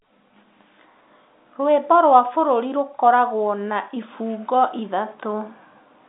Rũĩmbo rwa bũrũri rũkoragũo na ibungo ithatũ.